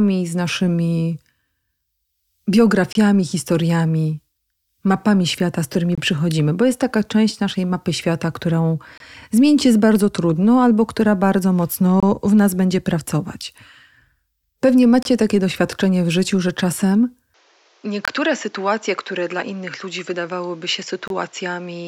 z naszymi biografiami, historiami, mapami świata, z którymi przychodzimy, bo jest taka część naszej mapy świata, którą zmienić jest bardzo trudno albo która bardzo mocno w nas będzie pracować. Pewnie macie takie doświadczenie w życiu, że czasem niektóre sytuacje, które dla innych ludzi wydawałyby się sytuacjami